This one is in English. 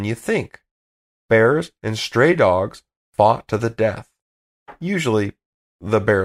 you think. Bears and stray dogs fought to the death. Usually, the bears